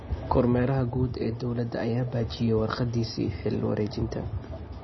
Kormeeraha guud ee dawladda ayaa baajiyay warqadiisi xil wareejinta.